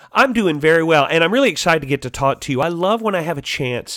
I'm doing very well, and I'm really excited to get to talk to you. I love when I have a chance